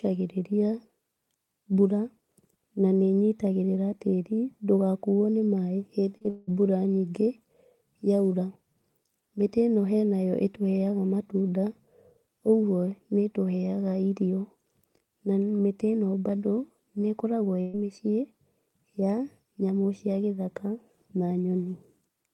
ũgucagĩrĩria mbura na nĩ ĩnyitagĩrĩra tĩri ndũgakuo nĩ maaĩ hĩndĩ mbura nyingĩ yaura, mĩtĩ ĩno henayo ĩtũheaga matunda, ũguo nĩ ĩtũheaga irio, na mĩtĩ ĩno bado nĩ ĩkoragwo ĩ mĩciĩ ya nyamũ cia gĩthaka na nyoni.